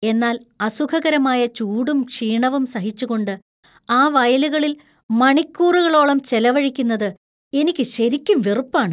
എന്നാൽ അസുഖകരമായ ചൂടും ക്ഷീണവും സഹിച്ചുകൊണ്ട് ആ വയലുകളിൽ മണിക്കൂറുകളോളം ചെലവഴിക്കുന്നത് എനിക്ക് ശരിക്കും വെറുപ്പാണ്